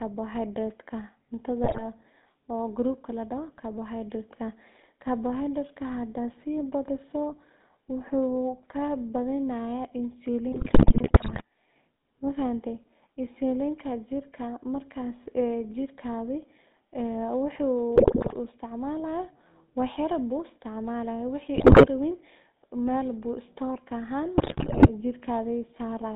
taasoo